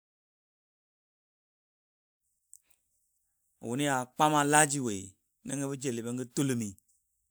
wuni kwama laji woi nən go bə jele bəngo tʊlʊmi,